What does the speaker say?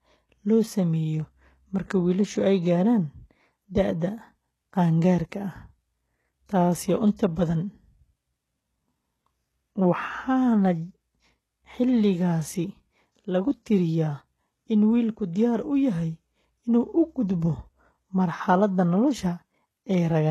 loo sameeyo marka wiilashu gaaraan da’da qaan-gaarka ah, taasi oo inta badan u dhaxaysa, waxaana xilligaasi lagu tiriyaa in wiilku diyaar u yahay inuu u gudbo marxaladda nolosha ee